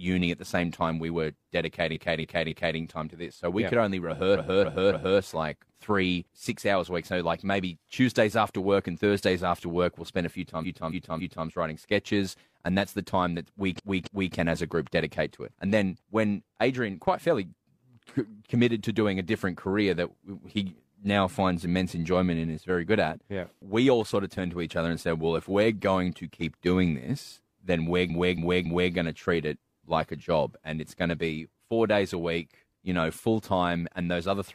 uni at the same time we were dedicating time to this. So we yeah. could only rehearse like three six hours a week. So like maybe Tuesdays after work and Thursdays after work, we'll spend a few times writing sketches and that's the time that we can as a group dedicate to it. And then when Adrian quite fairly committed to doing a different career that he now finds immense enjoyment in is very good at. Yeah. We all sort of turned to each other and said, well, if we're going to keep doing this, then we're going to treat it like a job and it's going to be four days a week, you know, full time. And those other